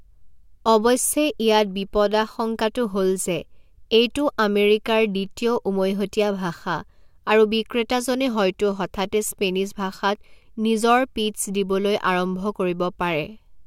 অৱশ্যে ইয়াত বিপদাশংকাটো হ'ল যে এইটো আমেৰিকাৰ দ্বিতীয় উমৈহতীয়া ভাষা আৰু বিক্ৰেতাজনে হয়তো হঠাতে স্পেনিছ ভাষাত নিজৰ পিট্চ দিবলৈ আৰম্ভ কৰিব পাৰে।